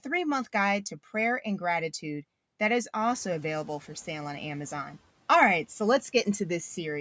three month guide to prayer and gratitude that is also available for sale on Amazon. All right, so let's get into this series.